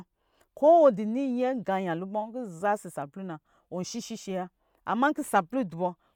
ko ɔsi ni nyɛ iganyɛ lubɔ kɔ aza ɔsɔ sapluu na wɔ shishishe wa ama nkɔ sapluu dubɔ